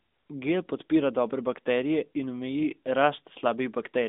Gel podpira dobre bakterije in omeji rast slabih bakterij.